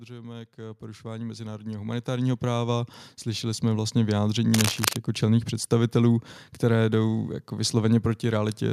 nevyjadřujeme k porušování mezinárodního humanitárního práva. Slyšeli jsme vlastně vyjádření našich jako čelných představitelů, které jdou jako vysloveně proti realitě,